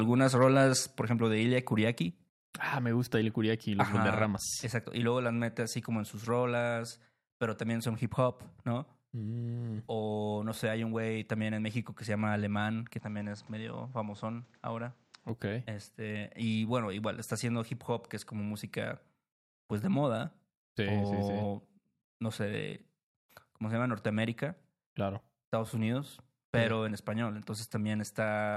algunas rolas, por ejemplo, de Ilya Kuriaki Ah, me gusta. Y le curía aquí los Ajá, Exacto. Y luego las mete así como en sus rolas, pero también son hip hop, ¿no? Mm. O no sé, hay un güey también en México que se llama Alemán, que también es medio famosón ahora. Ok. Este, y bueno, igual está haciendo hip hop, que es como música pues de moda. Sí, sí, sí, sí. No sé, de, ¿cómo se llama? Norteamérica. Claro. Estados Unidos, pero en español. Entonces también está